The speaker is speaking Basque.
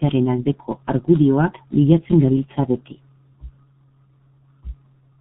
aldeko argudioak bilatzen gabiltza beti.